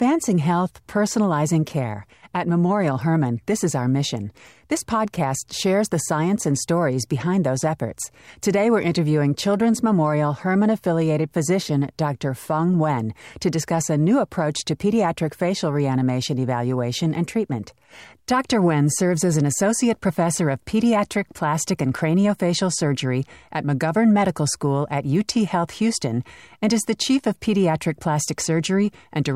Advancing Health, Personalizing Care. At Memorial Hermann, this is our mission. This podcast shares the science and stories behind those efforts. Today, we're interviewing Children's Memorial Hermann affiliated physician Dr. Phuong Nguyen to discuss a new approach to pediatric facial reanimation evaluation and treatment. Dr. Nguyen serves as an associate professor of pediatric plastic and craniofacial surgery at McGovern Medical School at UT Health Houston and is the chief of pediatric plastic surgery and